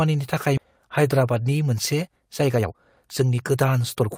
खामानिनि थाखाय हाइद्राबादनि मोनसे जायगायाव जोंनि गोदान स्ट'र